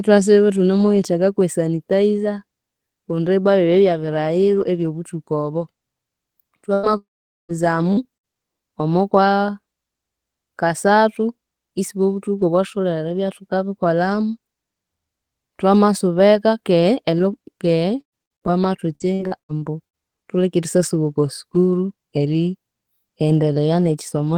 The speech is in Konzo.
ithwasiba ithunemuyitheka kw'e sanitizer, kundi ibbwa by'ebyabya bilhaghiro eby'obuthuku obwo, thwamakolha ebizamu omo kwaa kasathu isibw\obuthuku obwathutholhere eribya ithukabikolhamu, thwamasuba eka, kei, elok, kei, bamathukinga ambu thulikesyasasuba okwa school erighendelheya n'ekisoma